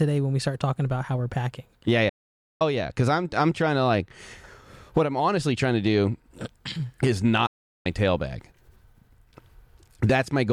today when we start talking about how we're packing. Yeah, yeah. Oh yeah, cuz I'm I'm trying to like what I'm honestly trying to do is not my tail bag. That's my